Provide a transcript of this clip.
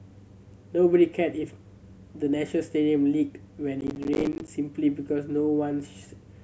nobody cared if the National Stadium leaked when it rained simply because no ones